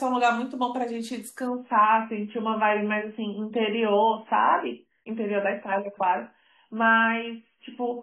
um lugar muito bom pra gente descansar, sentir uma vibe mais, assim, interior, sabe? Interior da Itália, claro. Mas, tipo,